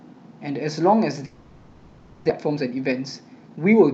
and as long as platforms and events we will